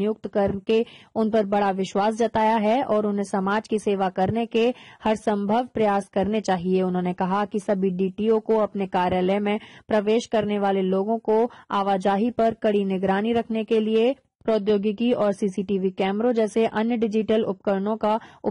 नियुक्त करके उन पर बड़ा विश्वास जताया है और उन्हें समाज की सेवा करने के हर संभव प्रयास करने चाहिए उन्होंने कहा कि सभी डीटीओ को अपने कार्यालय में प्रवेश करने वाले लोगों को आवाजाही पर कड़ी निगरानी रखने के लिए प्रौद्योगिकी और सीसीटीवी कैमरों जैसे अन्य डिजिटल उपकरणों का